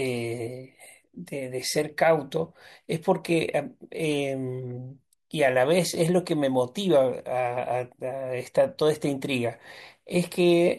eh, de, de ser cauto es porque, a- em, y a la vez es lo que me motiva a, a- a esta, toda esta intriga, es que